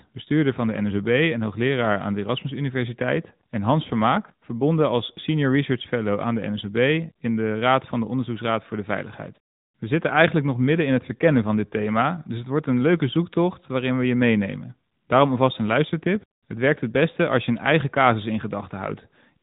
bestuurder van de NSOB en hoogleraar aan de Erasmus Universiteit, en Hans Vermaak, verbonden als Senior Research Fellow aan de NSOB in de Raad van de Onderzoeksraad voor de Veiligheid. We zitten eigenlijk nog midden in het verkennen van dit thema, dus het wordt een leuke zoektocht waarin we je meenemen. Daarom alvast een luistertip. Het werkt het beste als je een eigen casus in gedachten houdt.